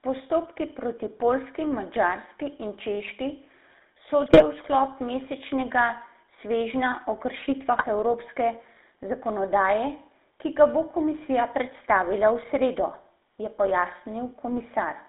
Postopki proti Poljski, Madžarski in Češki sodijo v sklop mesečnega svežnja o kršitvah evropske zakonodaje, ki ga bo komisija predstavila v sredo, je pojasnil komisar.